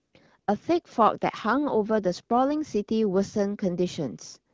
a thick fog that hung over the sprawling city worsen conditions